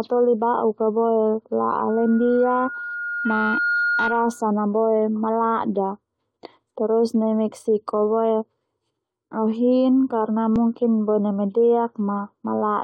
hatoli bauk a boe la'a laindia ma rasa na boe malada terus nai Mexico boe au hin karna mungkin neme deak ma malada